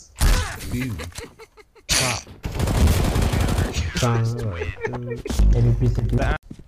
Ooh.